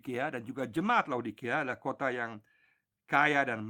Laodikea dan juga jemaat Laodikea adalah kota yang kaya dan